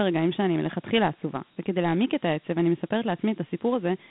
ברגעים שאני מלכתחילה עצובה, וכדי להעמיק את העצב, אני מספרת לעצמי את הסיפור הזה,